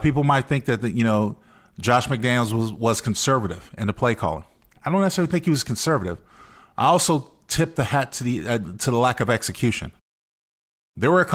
people might think that the, you know Josh McDaniels was was conservative in the play calling. I don't necessarily think he was conservative. I also tip the hat to the uh, to the lack of execution. There were a